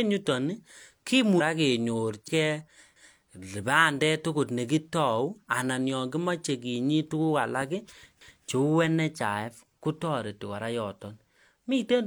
en yuton kimuche kora kenyorjigei kibandet akot nekitou anan ok yon kimoche kinyiit tuguk cheu nhif kotoreti kora yoton miten